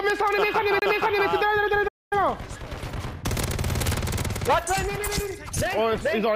मेरे सामने मेरे सामने मेरे इधर इधर इधर व्हाट नहीं नहीं नहीं ओ इज